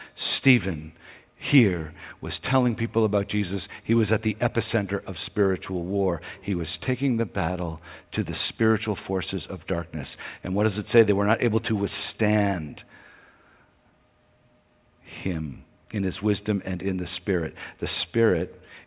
Stephen here was telling people about Jesus. He was at the epicenter of spiritual war. He was taking the battle to the spiritual forces of darkness. And what does it say? They were not able to withstand him in his wisdom and in the Spirit. The Spirit